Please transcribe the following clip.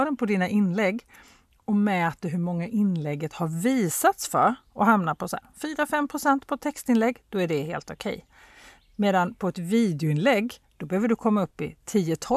på dina inlägg och mäter hur många inlägget har visats för och hamnar på 4-5 på textinlägg, då är det helt okej. Okay. Medan på ett videoinlägg, då behöver du komma upp i